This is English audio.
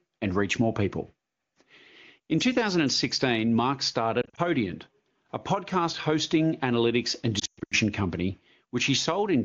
and reach more people. In 2016, Mark started Podiant, a podcast hosting, analytics, and distribution company which he sold in